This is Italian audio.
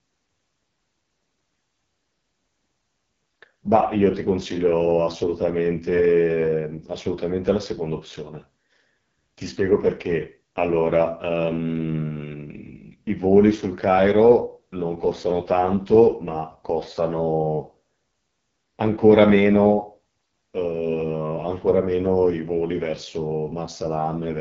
Bah, io ti consiglio assolutamente, assolutamente la seconda opzione. Ti spiego perché. Allora, ehm, i voli sul Cairo non costano tanto, ma costano ancora meno eh, ancora meno i voli verso Marsalam e